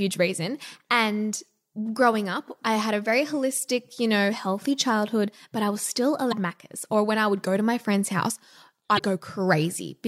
huge reason. And growing up, I had a very holistic, you know, healthy childhood, but I was still allowed Macca's. Or when I would go to my friend's house, I go crazy